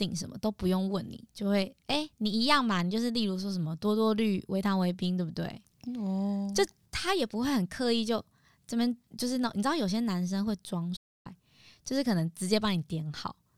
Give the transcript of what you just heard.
订什么，都不用问你，就会哎，你一样嘛，你就是例如说什么多多绿、维糖、维冰，对不对？哦，就他也不会很刻意，就这边就是那，你知道有些男生会装就是可能直接帮你点好。